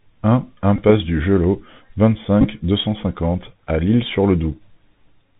un impasse du Gelot, vingt-cinq, deux cent cinquante à L'Isle-sur-le-Doubs